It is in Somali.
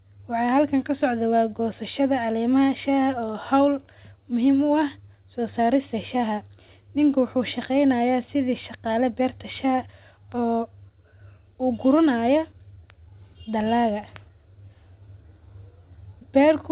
waxa halkaan ksocdo waa goshasadha calemaha shaa oo hawl muhiim u aah so sarista shaa. Ninkii wuxu shageynaya sidha shaqala beerta shaa oo ugurunayo dalaqa beerka